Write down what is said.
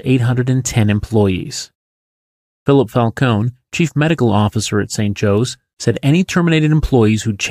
3,810 employees. Philip Falcone, chief medical officer at St. Joe's, said any terminated employees who